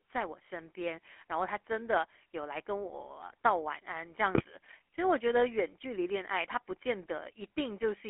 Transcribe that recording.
在我身边，然后他真的有来跟我道晚安这样子。其实我觉得远距离恋爱，它不见得一定就是